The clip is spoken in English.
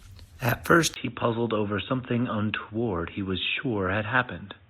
At first he puzzled over something untoward he was sure had happened.